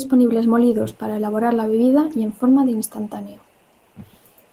disponibles molidos para elaborar la bebida y en forma de "instantáneo".